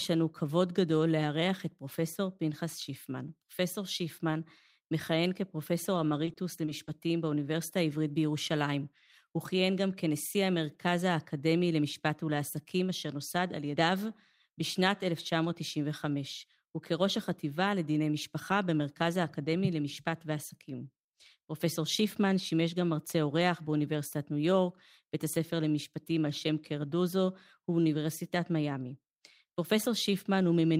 יש לנו כבוד גדול לארח את פרופסור פנחס שיפמן. פרופסור שיפמן מכהן כפרופסור אמריטוס למשפטים באוניברסיטה העברית בירושלים. הוא כיהן גם כנשיא המרכז האקדמי למשפט ולעסקים, אשר נוסד על ידיו בשנת 1995, וכראש החטיבה לדיני משפחה במרכז האקדמי למשפט ועסקים. פרופסור שיפמן שימש גם מרצה אורח באוניברסיטת ניו יורק, בית הספר למשפטים על שם קרדוזו ובאוניברסיטת מיאמי. פרופסור שיפמן הוא